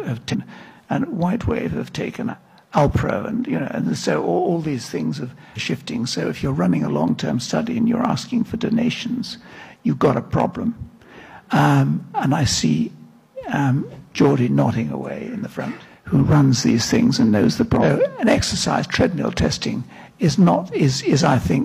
have and and White Wave have taken Alpro, and you know, and so all, all these things have shifting. So if you're running a long-term study and you're asking for donations, you've got a problem. Um, and I see um, Jordi nodding away in the front, who runs these things and knows the problem. so an exercise treadmill testing is not is is I think